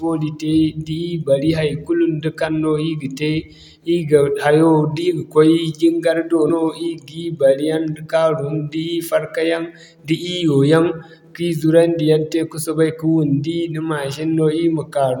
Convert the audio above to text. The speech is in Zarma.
foori te ir bari haikulu da kaŋ no ir ga te, ir ga hayo da ir ga koy jingar do no ir ga ir bari haŋ kaarum, da ir farka yaŋ, da ir yoo yaŋ, ka ir zurandi yaŋ te ka soobay ka wundi, da mashin no ir ma kaarum